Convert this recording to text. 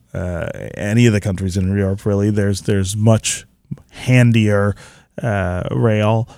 uh, any of the countries in Europe, really, there's there's much handier uh, rail